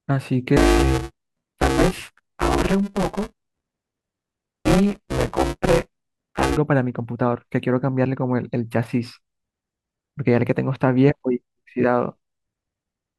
Así que tal vez ahorre un poco y me compre algo para mi computador, que quiero cambiarle como el, el chasis, porque ya el que tengo está viejo y oxidado.